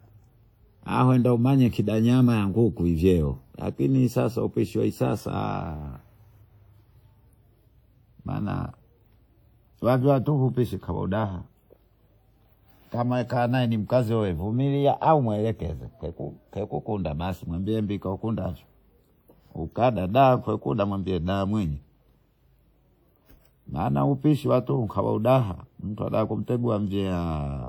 hawandiomanya kidanyama wanguku hivyeo lakini isasa upishi wa sasa maana waviatuu upishi kaudaa kama waikaanao ni kaziwa wevumilia au mwelekeze kekukunda basi mwambie mpeka ukunda ukada daa pekuda mwambie damwenyewe maana upishitu kaudawa mtu atakakutegua mwambie